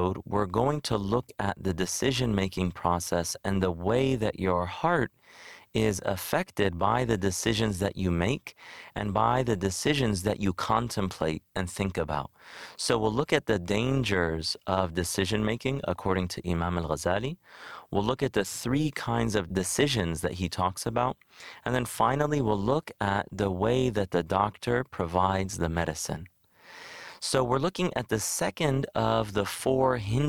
we're going to look at the decision making process and the way that your heart is affected by the decisions that you make and by the decisions that you contemplate and think about. So we'll look at the dangers of decision making according to Imam al Ghazali. We'll look at the three kinds of decisions that he talks about. And then finally, we'll look at the way that the doctor provides the medicine. So we're looking at the second of the four